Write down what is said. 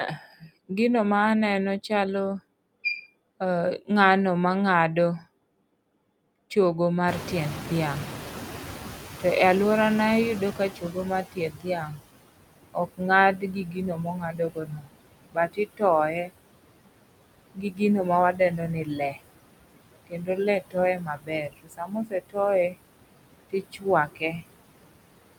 Gino ma aneno chalo um ng'ano mang'ado chogo mar tiend dhiang'. To e alworana iyudo ka chogo mar tiend dhiang', ok ng'adi gi gino ma mong'ado go no.But itoye gi gino ma wadendo ni le. Kendo le toye maber. Sama osetoye, tichwake,